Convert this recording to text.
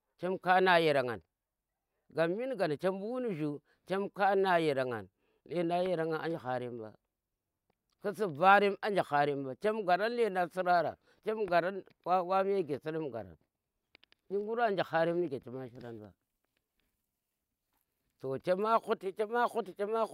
chem ka na yerangna gammin gana chem mbu nu jhuu chem ka na yerangna lendan yerenga anje harem mba kusi varenm anje harem mba chem ngaran wa me geserem garan inguranje harem nuke chema shiran mba to chema huti, chema huti, chema